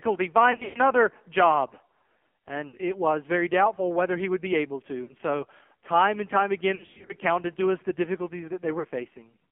difficulty finding another job and it was very doubtful whether he would be able to. so, time and time again, as she recounted to us the difficulties that they were facing,